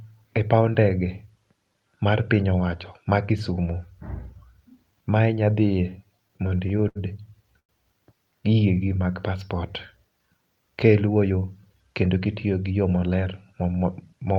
e paw denge mar piny owacho ma kisumo ma inya dhiye mondo iyud gige gi mag paspot ka iluwo yoo kendo kitiyo gi yoo maler